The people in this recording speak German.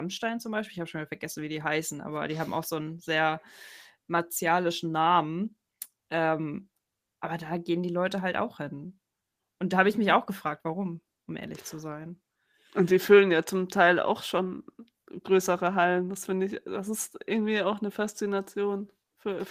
Rammstein zum Beispiel. Ich habe schon mal vergessen, wie die heißen, aber die haben auch so einen sehr martialischen Namen. Ähm, aber da gehen die Leute halt auch hin. Und da habe ich mich auch gefragt, warum, um ehrlich zu sein. Und die füllen ja zum Teil auch schon größere Hallen. Das finde ich, das ist irgendwie auch eine Faszination für,